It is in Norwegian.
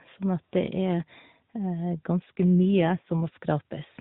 Sånn at det er ganske mye som må skrapes.